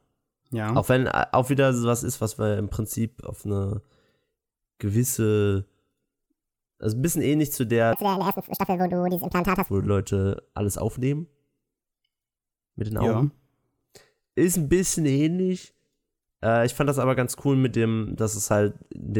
Ja. Auch wenn äh, auch wieder was ist, was wir im Prinzip auf eine gewisse. Also ein bisschen ähnlich zu der, zu der in der ersten Staffel, wo du dieses Implantat hast, wo Leute alles aufnehmen. Mit den Augen. Ja. Ist ein bisschen ähnlich äh, ich fand das aber ganz cool mit dem, dass es halt in